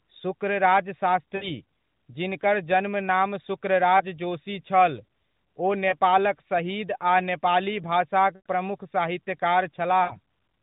शुक्रराज शास्त्री, जिनकर जन्मनाम शुक्रराज जोशी छल, ओ नेपालक शहीद आ नेपाली भाषाक प्रमुख साहित्यकार छलाह ।